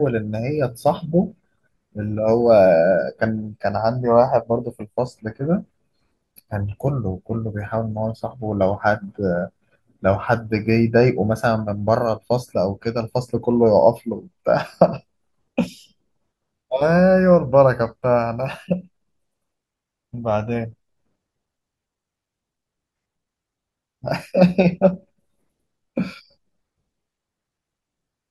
ان هي تصاحبه اللي هو كان كان عندي واحد برضه في الفصل كده كان كله كله بيحاول ان هو يصاحبه لو حد لو حد جه يضايقه مثلا من بره الفصل او كده الفصل كله يقف له وبتاع ايوه البركه بتاعنا بعدين